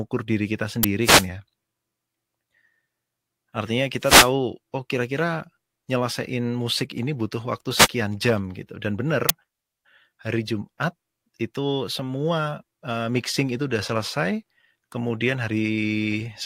ngukur diri kita sendiri kan ya artinya kita tahu oh kira-kira nyelesain musik ini butuh waktu sekian jam gitu dan benar hari Jumat itu semua uh, mixing itu udah selesai kemudian hari